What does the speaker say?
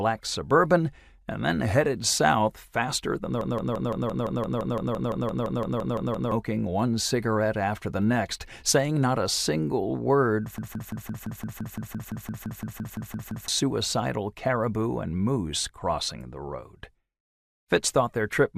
black Suburban, and then headed south faster than the smoking one cigarette after the next, saying not a single word for suicidal caribou and moose crossing the road. Fitz thought their trip